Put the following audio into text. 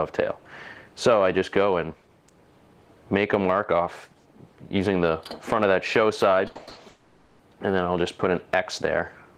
dovetail. So I just go and make a mark off using the front of that show side and then I'll just put an X there